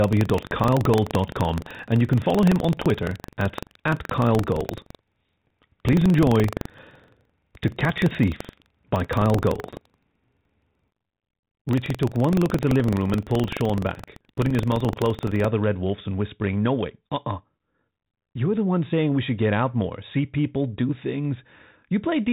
www.kyellgold.com, and you can follow him on Twitter at, at KyellGold. Please enjoy To Catch a Thief by Kyell Gold. Richie took one look at the living room and pulled Sean back, putting his muzzle close to the other red wolf's and whispering, No way, uh uh-uh. uh. you are the one saying we should get out more, see people, do things. You played